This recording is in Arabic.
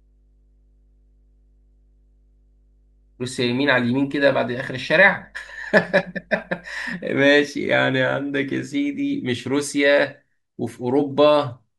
روسيا يمين على اليمين كده بعد اخر الشارع ماشي يعني عندك يا سيدي مش روسيا وفي اوروبا